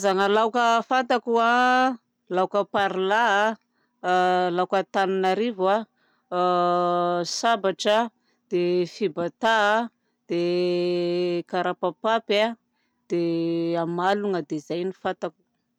Karazana laoka fantako a dia laoka parlà a laoka tananarivo a sabatra dia fibatà a dia karapapaka dia amalona. Dia zay no fantako.